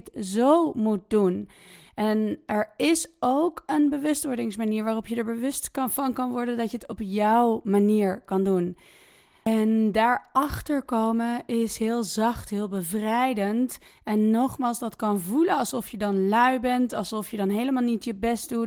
het zo moet doen. En er is ook een bewustwordingsmanier waarop je er bewust van kan worden dat je het op jouw manier kan doen. En daarachter komen is heel zacht, heel bevrijdend. En nogmaals, dat kan voelen alsof je dan lui bent, alsof je dan helemaal niet je best doet,